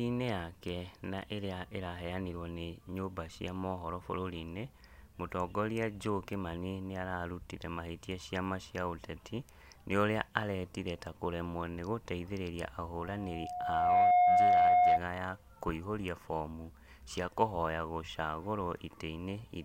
Ndumĩrĩri-inĩyake na ĩrĩa ĩraheanirwo nĩ nyũmba cia mohoro bũrũri-inĩ, mũtongoria Joe Kimani nĩararutĩte mahĩtia ciama cia ũteti nĩ ũrĩa aretire ta kũremwo nĩ gũteithĩrĩria ahũranĩri ao njĩra njega ya kũihuria bomu cia kũhoya gũcagũrwo itĩ-inĩ